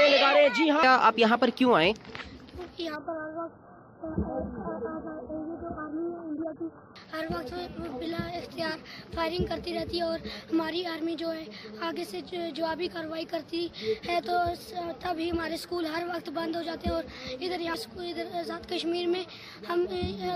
لگا رہے ہیں جی ہاں آپ یہاں پر کیوں آئے یہاں پر ہر وقت آزادی آرمی انڈیا کی ہر وقت بلا اختیار فائرنگ کرتی رہتی ہے اور ہماری آرمی جو ہے آگے سے جوابی کارروائی کرتی ہے تو تب ہی ہمارے اسکول ہر وقت بند ہو جاتے ہیں اور ادھر یہاں ادھر آزاد کشمیر میں ہم